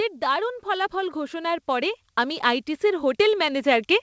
দারুণ ফলাফল ঘোষণার পর আমি আইটিসির হোটেল ম্যানেজারকে